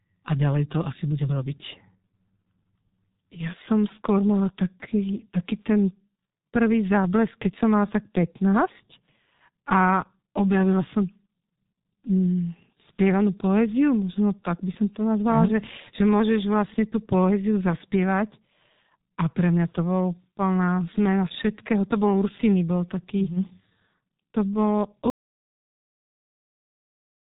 a ďalej to asi budem robiť. Ja som skôr mala taký, taký ten prvý záblesk, keď som mala tak 15 a objavila som mm, spievanú poéziu, možno tak by som to nazvala, mm. že, že môžeš vlastne tú poéziu zaspievať a pre mňa to bolo plná zmena všetkého. To bol Ursiny, bol taký. Mm. To bol